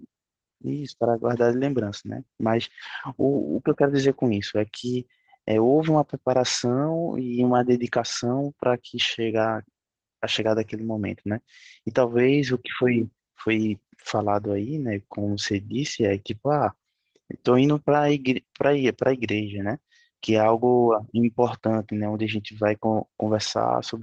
isso, para guardar de lembrança, né? Mas o, o que eu quero dizer com isso é que é, houve uma preparação e uma dedicação para que chegar a chegar daquele momento, né? E talvez o que foi foi falado aí, né? Como você disse, é tipo, ah, estou indo para para para a igreja, né? Que é algo importante, né? Onde a gente vai con- conversar